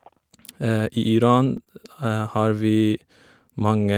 I Iran har vi mange